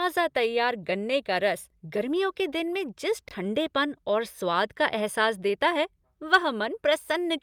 ताजा तैयार गन्ने का रस गर्मियों के दिन में जिस ठंडेपन और स्वाद का अहसास देता है वह मन प्रसन्न